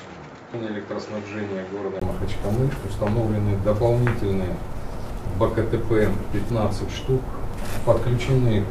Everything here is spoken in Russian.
электроснабжения города Махачкалы установлены дополнительные БКТП 15 штук, подключены к